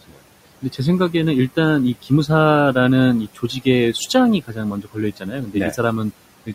보세요? 근데 제 생각에는 일단 이 기무사라는 이 조직의 수장이 가장 먼저 걸려 있잖아요. 근데 네. 이 사람은